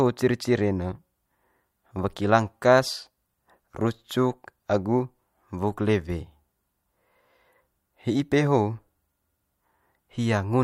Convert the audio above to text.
ho'o ciri ciri ne weki langkas, rucuk agu wuk lewe. Hi ipe ho'o hia